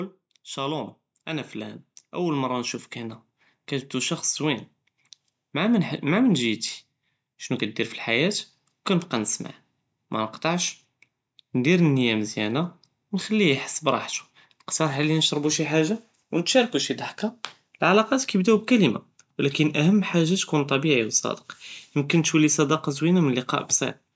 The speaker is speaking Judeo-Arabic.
סלאם אני פלאן אולם מרא נשוףכ הנה קטבדו איש שויין, מעאמין ח מעאמין ג'יתי שנו קא דיר פלחייאה וכנבלה נשמע מנקטעש נדיר אלניה מזיאנה ונחליה יחס בראהתו נקטארח עליה נשרבו שיי חאגה ונתשארקו שיי דחקה, אלעלاقات קאיבדאו בקלמה ולקין אהמ חאגה tkun טבעי וסדק ימקין תולי סדקה שוינה מניקאא בסיט.